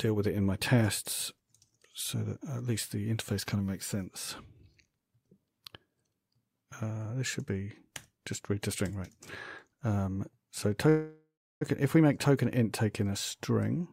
deal with it in my tests so that at least the interface kind of makes sense. Uh, this should be just read to string, right? Um, so token, if we make token int take in a string,